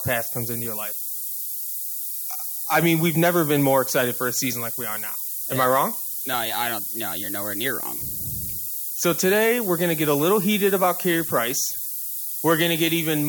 pass comes into your life. I mean, we've never been more excited for a season like we are now. Am I wrong? No, I don't. No, you're nowhere near wrong. So today we're going to get a little heated about Carey Price. We're going to get even